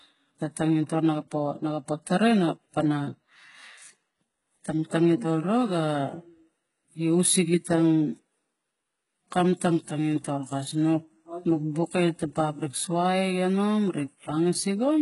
a tangintol nuga powak na ga potari tam tangintol ro ga gi usege tang kam tang tangitol kasno nuk buke ta buket suai ganong ri angasik ong